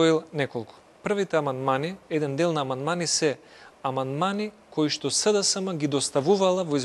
издвоил неколку. Првите амандмани, еден дел на амандмани се амандмани кои што СДСМ ги доставувала во